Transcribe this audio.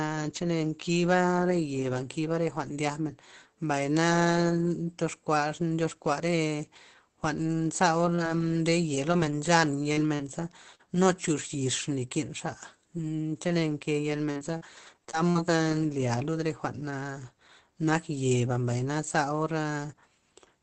chele nkiba re yeba' nkiba re jwa'n ndyakmen, mbay na ndoxk- ndioxkua re jwa'n za or nde ye' lomen nchan yenmen za nu chux yix nlikinxa nn- chele nke yenmen za tamoda nlya lud re jwa'n na nak yeba' mbay na za ora